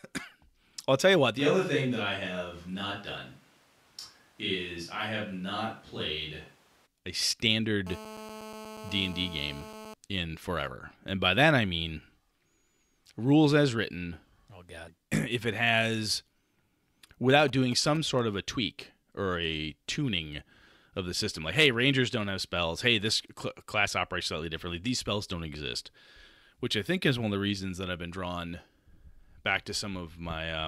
I'll tell you what. The other thing that I have not done is I have not played a standard D and D game in forever, and by that I mean rules as written. Oh God! If it has, without doing some sort of a tweak or a tuning of the system. Like, hey, rangers don't have spells. Hey, this cl- class operates slightly differently. These spells don't exist, which I think is one of the reasons that I've been drawn back to some of my. Uh,